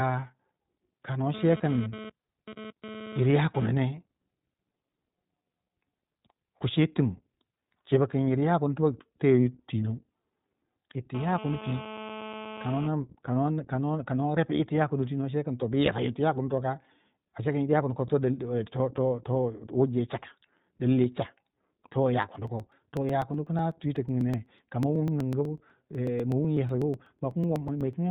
kano cekin yir yakuni ne kuci ye tum cebu kin yir yakuni teye twino yittti yakuni twi ka- no repi yirti yakuni twi np cewe kin bu yesa yir ti yakuni to ka a cekin yir yakuni ko wurja ya caka, dalili yo cha to wo yakuni ko, yakuni kna twi yitti kingi ne, kama wung yesgu ma kingaga